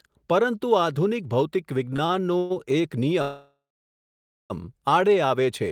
પરંતુ આધુનિક ભૌતિક વિજ્ઞાનનો એક નિયમ, આડે આવે છે,